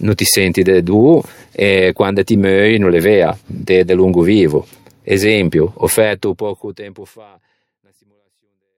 no ti senti de dô e quande ti meui no l'é vea, t'ê delongo vivo. Esempio, ò fæto pòco tempo fa unna simulaçion de